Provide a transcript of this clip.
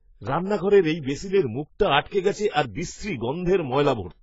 রান্নাঘরের এই বেসিনের মুখটা আটকে গেছে আর বিশ্রী গন্ধের ময়লা ভর্তি।